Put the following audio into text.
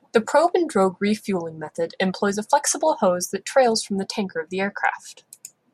The probe-and-drogue refueling method employs a flexible hose that trails from the tanker aircraft.